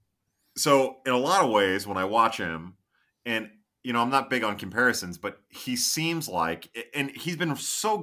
So in a lot of ways, when I watch him, and you know, I'm not big on comparisons, but he seems like, and he's been so